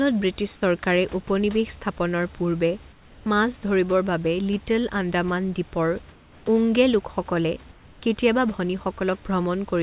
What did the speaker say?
British চৰকাৰে উপনিবেশ স্থাপনৰ পূৰ্বে, মাছ ধৰিবৰ বাবে লিটল আন্দামান দ্বীপৰ ওঙ্গে লোকসকলে কেতিয়াবা ভনীসকলক ভ্ৰমণ